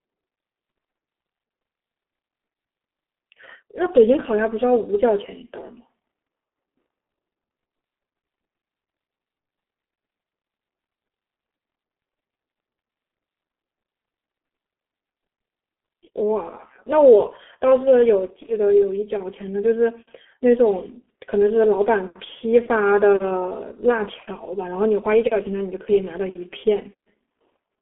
那北京烤鸭不是要五角钱一袋儿吗？哇，那我倒是有记得有一角钱的，就是那种可能是老板批发的辣条吧，然后你花一角钱呢，你就可以拿到一片，